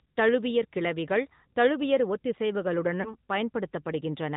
தழுவியற் கிளவிகள் தழுவியற் ஒத்திசைவுகளுடனும் பயன்படுத்தப்படுகின்றன.